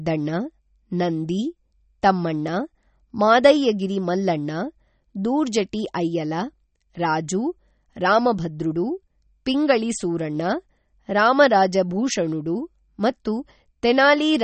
ಪೆದ್ದಣ್ಣ, ನಂದಿ, ತಮ್ಮಣ್ಣ, ಮಾದಯ್ಯಗಿರಿ ಮಲ್ಲಣ್ಣ, ದೂರ್ಜಟಿ ಅಯ್ಯಲ, ರಾಜು, ರಾಮಭದ್ರುಡು, ಪಿಂಗಳಿ ಸೂರಣ್ಣ, ರಾಮರಾಜ ಭೂಷಣುಡು ಮತ್ತು ತೆನಾಲಿ